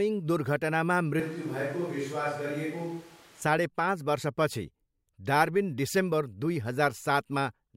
दुर्घटनामा मृत्यु भएको विश्वास गरिएको साढे पाँच वर्षपछि डार्विन डिसेम्बर दुई हजार सातमा